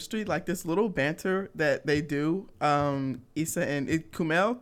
Like this little banter that they do, um, Issa and it, Kumail,